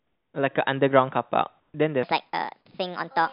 like a underground car park then there's like a thing on top